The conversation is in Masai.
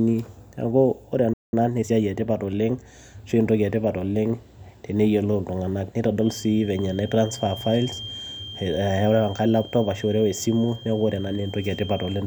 neeku ore ena naa esiai etipat oleng' ashu entoki etipat oleng' teniyiolou iltung'anak, neitodol sii feenye enaitransfaa files areu engae laptop ashu areu esimu neeku ore ena naa entoki etipat oleng'